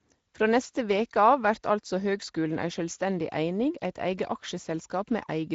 Frå neste veke av vert altså høgskulen ei sjølvstendig eining, eit eige aksjeselskap med eige